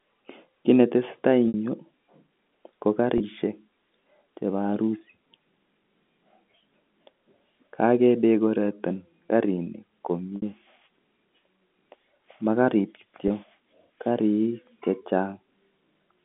Kit netesetai eng yu ko karishek chebo harusit ako chang chotok